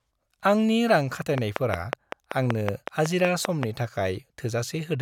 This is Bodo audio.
आंनि रां खाथायनायफोरा आंनो आजिरा समनि थाखाय थोजासे